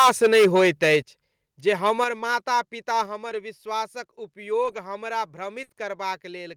नहि होइत अछि जे हमर माता पिता हमर विश्वासक उपयोग हमरा भ्रमित करबाक लेल